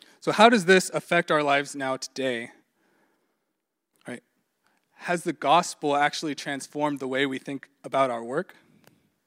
So, how does this affect our lives now today? Right, Has the gospel actually transformed the way we think about our work?